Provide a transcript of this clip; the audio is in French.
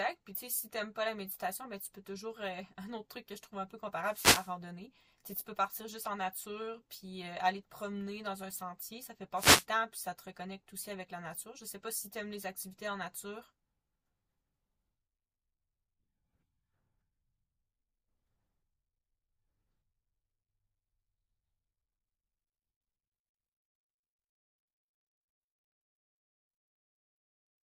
Puis tu sais, si t'aimes pas la méditation, ben tu peux toujours euh, un autre truc que je trouve un peu comparable, c'est la randonnée. Tu sais, tu peux partir juste en nature, puis euh, aller te promener dans un sentier, ça fait passer le temps, puis ça te reconnecte aussi avec la nature. Je sais pas si t'aimes les activités en nature.